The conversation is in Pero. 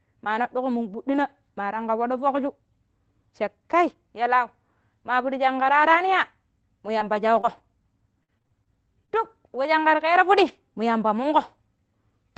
maa noɗɗuƙo mungbuɗina̱ ma tangƙo fuɗu foƙji ta ƙai ya lau ma fuƙi shinƙe taraniya? mu yamba shauƙo, duk ɗoi shinƙe ta ƙero fuɗi mu yamba mungo,